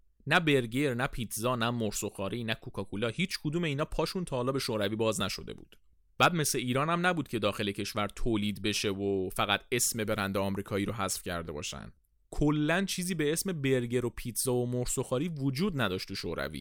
نه برگر نه پیتزا نه مرسوخاری نه کوکاکولا هیچ کدوم اینا پاشون تا حالا به شوروی باز نشده بود بعد مثل ایران هم نبود که داخل کشور تولید بشه و فقط اسم برند آمریکایی رو حذف کرده باشن کلا چیزی به اسم برگر و پیتزا و مرسوخاری وجود نداشت تو شوروی